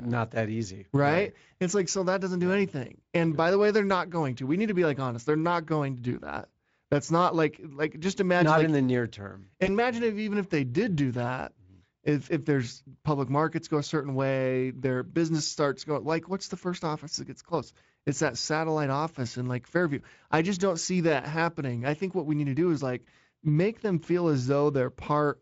Not that easy. Right? right. It's like, so that doesn't do yeah. anything. And yeah. by the way, they're not going to. We need to be like honest. They're not going to do that. That's not like, like just imagine. Not like, in the near term. Imagine yeah. if even if they did do that, mm-hmm. if, if there's public markets go a certain way, their business starts going, like, what's the first office that gets close? It's that satellite office in like Fairview. I just don't see that happening. I think what we need to do is like, make them feel as though they're part